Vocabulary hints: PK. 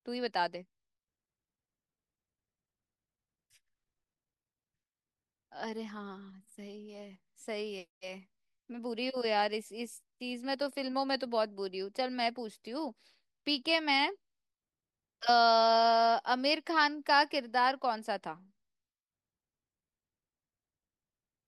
तू ही बता दे अरे हाँ सही है सही है मैं बुरी हूँ यार इस इस चीज में तो फिल्मों में तो बहुत बुरी हूँ चल मैं पूछती हूँ पीके में अ, आमिर खान का किरदार कौन सा था